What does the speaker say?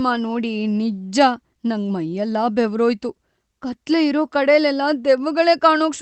ನೋಡಿ ನಿಜ್ಜ ನಂಗ್ ಮೈಯೆಲ್ಲ ಬೆವರೋಯ್ತು.. ಕತ್ಲೆ ಇರೋ ಕಡೆಲೆಲ್ಲ ದೆವ್ವಗಳೇ ಕಾಣೋಕ್‌